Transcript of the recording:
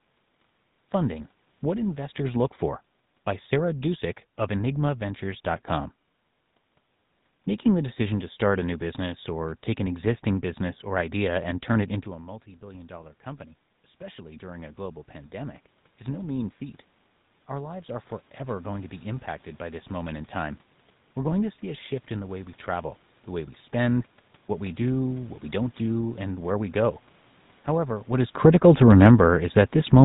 Funding What Investors Look For by Sarah Dusek of EnigmaVentures.com. Making the decision to start a new business or take an existing business or idea and turn it into a multi billion dollar company, especially during a global pandemic, is no mean feat. Our lives are forever going to be impacted by this moment in time. We're going to see a shift in the way we travel, the way we spend, what we do, what we don't do, and where we go. However, what is critical to remember is that this